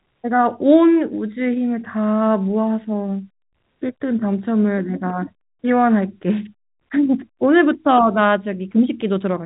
내가 온 우주의 힘을 다 모아서 1등 당첨을 내가 기원할게. 오늘부터 나 저기 금식기도